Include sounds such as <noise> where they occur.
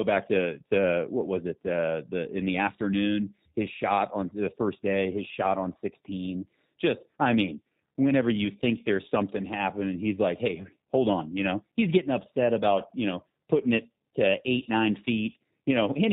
back to to what was it uh, the in the afternoon? His shot on the first day, his shot on sixteen. Just I mean, whenever you think there's something happening, he's like, hey, hold on. You know, he's getting upset about you know putting it to eight nine feet. You know, <laughs>